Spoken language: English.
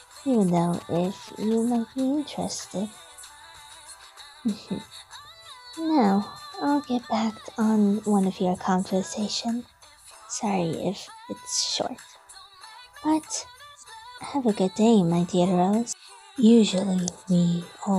even though if you might be interested. now, I'll get back on one of your conversation. Sorry if it's short. But have a good day, my dear Rose. Usually, we